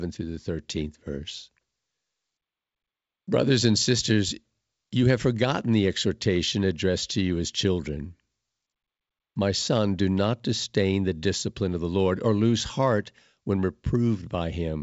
through the 13th verse. Brothers and sisters, you have forgotten the exhortation addressed to you as children. My son, do not disdain the discipline of the Lord, or lose heart when reproved by him.